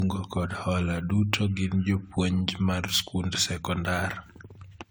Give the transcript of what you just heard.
kungo kod hola duto gin jopuonj mar sikund sekondar